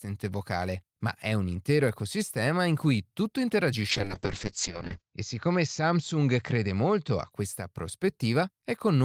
vocale, ma è un intero ecosistema in cui tutto interagisce alla perfezione. E siccome Samsung crede molto a questa prospettiva, è con